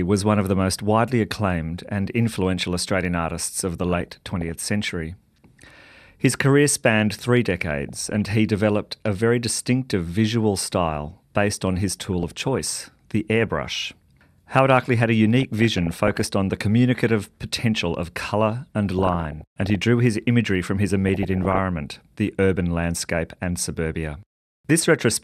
was one of the most widely acclaimed and influential Australian artists of the late 20th century. His career spanned three decades, and he developed a very distinctive visual style based on his tool of choice, the airbrush. Howard Arkley had a unique vision focused on the communicative potential of colour and line, and he drew his imagery from his immediate environment, the urban landscape and suburbia. This